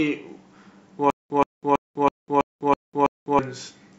it was experience